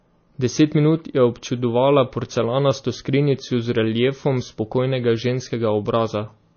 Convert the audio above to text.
Deset minut je občudovala porcelanasto skrinjico z reliefom spokojnega ženskega obraza.